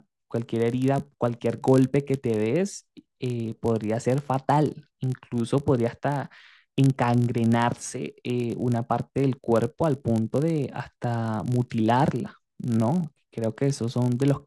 Cualquier herida, cualquier golpe que te des eh, podría ser fatal, incluso podría hasta encangrenarse eh, una parte del cuerpo al punto de hasta mutilarla, ¿no? Creo que esos son de los